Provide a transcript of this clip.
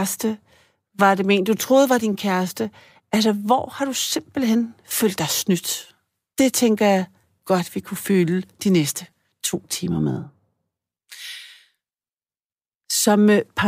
kæreste? Var det med en, du troede var din kæreste? Altså, hvor har du simpelthen følt dig snydt? Det tænker jeg godt, vi kunne fylde de næste to timer med. Som